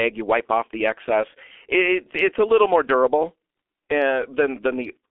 You wipe off the excess. It, it's a little more durable uh, than than the